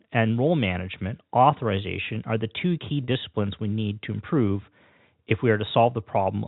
and role management authorization are the two key disciplines we need to improve if we are to solve the problem